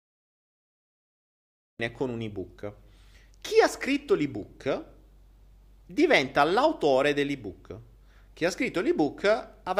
con un ebook. Chi ha scritto l'ebook diventa l'autore dell'ebook. Chi ha scritto l'ebook